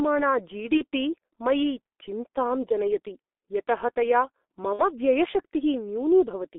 GDP. मयि चिन्तां जनयति, यतः तया मम व्ययशक्तिः न्यूनीभवति।